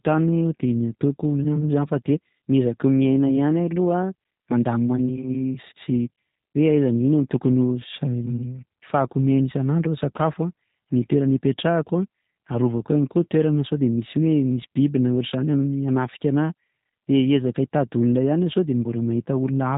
tany dia ny ataoko, inona moa izany fa dia miezaka ny miaina ihany aloha an, mandamina ny, ze hoe aiza, inona no tokony ahafahako miaina isan'andro an, ny sakafo an, ny toerana hipetrahako an, arovako ihany koa ny toerana sao dia misy hoe, misy biby na otran'izany hanafika an'ahy an, dia hiezaka hitady olona ihany aho sao dia mbola misy olona